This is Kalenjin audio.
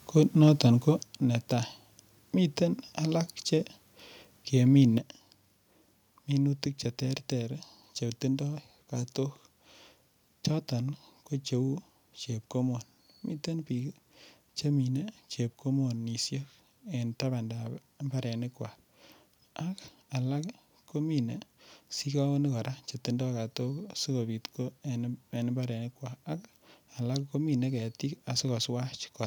ko noton ko netai miten alak che kemine minutik che terter che tindoi katok choton ko che uu chepkomon. Miten biik chemine chepkomonishek en tabandab mbarenikwak ak alak ii komine sigowonik koraa che tindo katok asikopit ko en mbarenikwak asikoswach